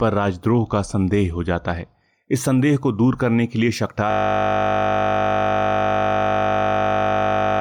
पर राजद्रोह का संदेह हो जाता है इस संदेह को दूर करने के लिए शक्टार